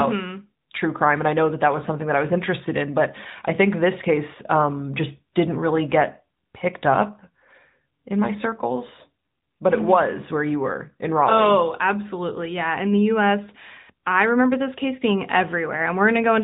mm-hmm true crime, and I know that that was something that I was interested in. But I think this case um, just didn't really get picked up in my circles, but it mm-hmm. was where you were in Raleigh. Oh, absolutely, yeah. In the U.S., I remember this case being everywhere, and we're going to go into